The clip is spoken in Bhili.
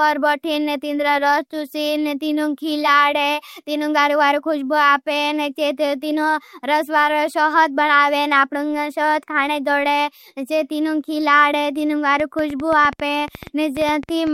पर बठे, ने तीन्दर रस चुसे। ने तीनुं खी लाडे, तीनुं गार वारु खुश्बु आपे। ने चे तीनुं रस वारु सोहत बनावे। ने आपनुं सोहत खाने जोडे। चे तीनुं खी लाडे, तीनुं गार खुश्बु आपे, ने जे ती